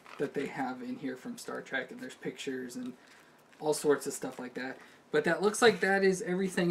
that they have in here from Star Trek. And there's pictures and all sorts of stuff like that. But that looks like that is everything